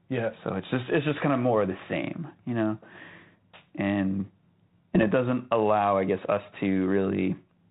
Yeah. So it's just it's just kind of more of the same, you know, and and it doesn't allow, I guess, us to really